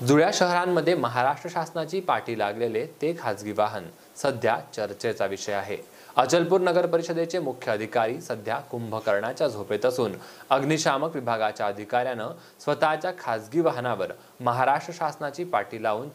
जुळ्या शहरांमध्ये महाराष्ट्र शासनाची पाठी लागलेले ते खाजगी वाहन सध्या चर्चेचा विषय आहे अचलपूर नगर परिषदेचे मुख्य अधिकारी सध्या कुंभकर्णाच्या झोपेत असून अग्निशामक विभागाच्या अधिकाऱ्यानं स्वतःच्या खाजगी वाहनावर महाराष्ट्र शासनाची पाठी लावून